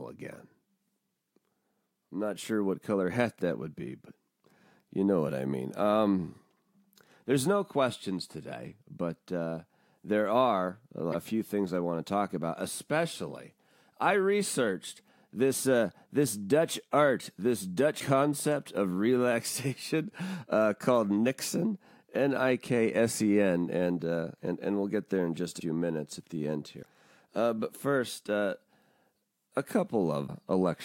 again. I'm not sure what color hat that would be, but you know what I mean. Um, there's no questions today, but uh, there are like, a few things I want to talk about. Especially, I researched this uh, this Dutch art, this Dutch concept of relaxation uh, called Niksen. N I K S E N, and uh, and and we'll get there in just few minutes at the end here. Uh, but first, uh, a couple of uh, election